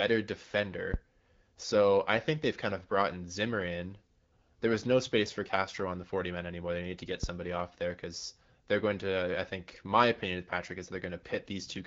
better defender. So I think they've kind of brought in Zimmer in. There was no space for Castro on the 40 men anymore. They need to get somebody off there because they're going to, I think, my opinion, Patrick, is they're going to pit these two